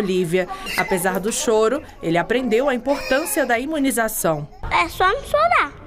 Olivia. Apesar do choro, ele aprendeu a importância da imunização. É só não chorar.